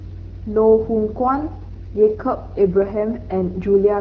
Loh Hoong Kwan Yaacob Ibrahim and Julia